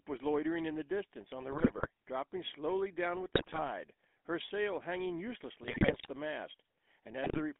was loitering in the distance on the river, dropping slowly down with the tide, her sail hanging uselessly against the mast. And as the